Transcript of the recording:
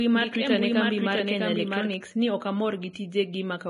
ndik e mbui mar twita ne kambi mar kenya electronics ni ok amor gi tije gi ma